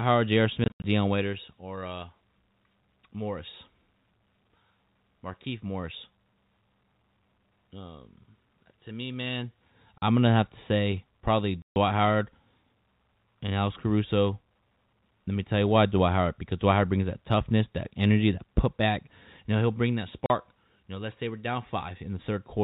Howard, J.R. Smith, or Dion Waiters, or uh, Morris. Markieff Morris. Um, to me, man, I'm gonna have to say probably Dwight Howard and Alex Caruso. Let me tell you why Dwight Howard because Dwight Howard brings that toughness, that energy, that putback. You know, he'll bring that spark. You know, let's say we're down five in the third quarter.